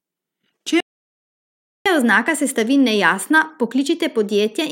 Če je oznaka sestavin nejasna, pokličite podjetje